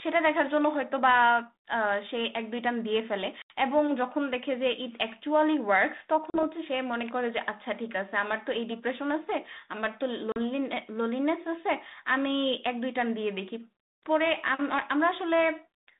সেটা দেখার জন্য হয়তো বা আহ, সে এক দুই টান দিয়ে ফেলে এবং যখন দেখে যে ইট অ্যাকচুয়ালি ওয়ার্কস তখন হচ্ছে সে মনে করে যে আচ্ছা ঠিক আছে আমার তো এই ডিপ্রেশন আছে আমার তো লোনলিনেস আছে আমি এক দুই টান দিয়ে দেখি পরে আম- আমরা আসলে